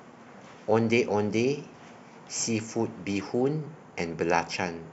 Ondeh Ondeh Seafood Bee Hoon and Belacan